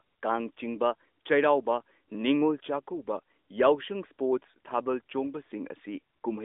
ꯀꯥꯡ ꯆꯤꯡꯕ, ꯆꯩꯔꯥꯎꯕ, ꯅꯤꯡꯉꯣꯜ ꯆꯥꯛꯀꯧꯕ, ꯌꯥꯎꯁꯪ ꯁ꯭ꯄꯣꯔꯠꯁ ꯊꯥꯕꯜ ꯆꯣꯡꯕꯁꯤꯡ ꯑꯁꯤ ꯀꯨꯝꯍꯩ